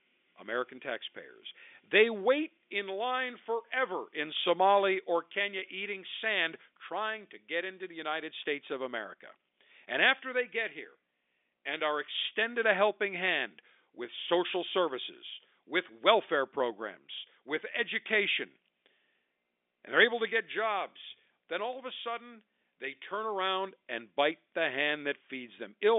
American taxpayers. They wait in line forever in Somalia or Kenya eating sand trying to get into the United States of America. And after they get here and are extended a helping hand with social services, with welfare programs, with education, and they're able to get jobs, then all of a sudden they turn around and bite the hand that feeds them.